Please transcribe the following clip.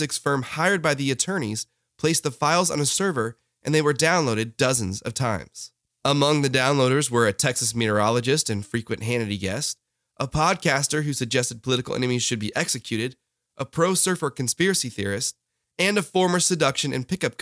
firm hired by the attorneys placed the files on a server and they were downloaded dozens of times. Among the downloaders were a Texas meteorologist and frequent Hannity guest, a podcaster who suggested political enemies should be executed, a pro surfer conspiracy theorist, and a former seduction and pickup